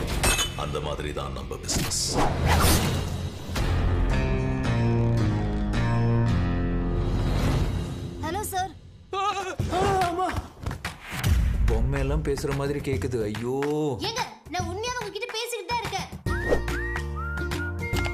அந்த மாதிரி தான் நம்ம பிசினஸ் ஹலோ சார் பொம்மையெல்லாம் பேசுற மாதிரி கேக்குது ஐயோ ஏங்க நான் இருக்கேன்